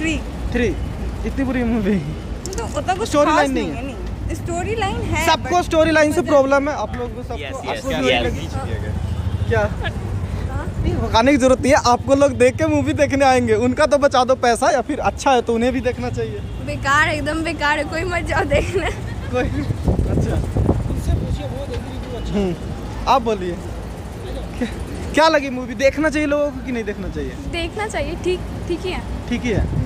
Three hmm, three इतनी बुरी movie story line नहीं है स्टोरी लाइन है सबको स्टोरी लाइन से प्रॉब्लम है आप लोग क्या गाने की जरूरत नहीं है आपको लोग देख के मूवी देखने आएंगे उनका तो बचा दो पैसा या फिर अच्छा है तो उन्हें भी देखना चाहिए बेकार एकदम बेकार है कोई मत जाओ देखना कोई अच्छा उनसे पूछिए वो देख रही अच्छा हम्म। आप बोलिए क्या, लगी मूवी देखना चाहिए लोगों को कि नहीं देखना चाहिए देखना चाहिए ठीक ठीक ही है ठीक ही है